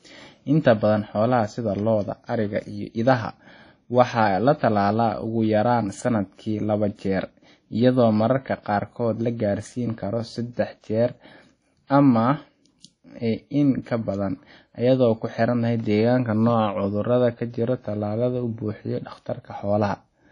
Inta badan, xoolaha sida lo’da, ariga iyo idaha waxaa la tallaalaa ugu yaraan sanadkii laba jeer, iyadoo mararka qaarkood la gaarsiin karo saddex jeer ama in ka badan, iyadoo ku xiran deegaanka, nooca cudurada ka jira iyo talada uu bixiyo dhakhtarka xoolaha.